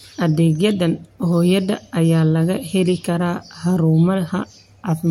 Adeegyada hooyada ayaa laga heli karaa xarumaha caafimaadka.